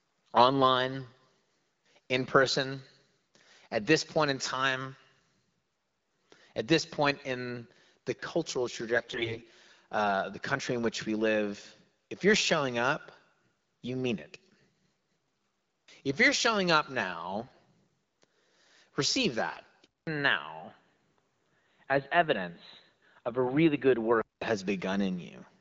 online, in person, at this point in time, at this point in the cultural trajectory, uh, the country in which we live, if you're showing up, you mean it. If you're showing up now, receive that, even now, as evidence of a really good work that has begun in you.